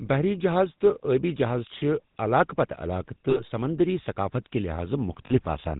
بحری جہاز تہٕ ٲبی جہاز چھِ علاقہٕ پتہٕ علاقہٕ تہٕ سَمنٛدری ثقافت کہ لحاظٕ مُختٔلف آسان۔